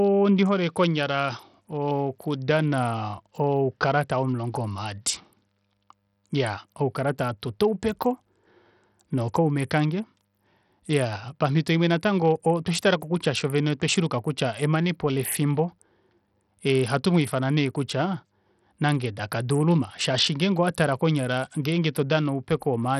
ondihole konyala okudana oukalata vomulongo womaadi iyaa oukalata hatute oupeko nookaume kange pamito imwe otweshitalako natango fyee otweshiluka kutya emanepo lefimbo ohatwiimwiifana nee kutya nangeda kaduuluma shaashi ngenge owatala konyala ngenge todana oupeko vomaadi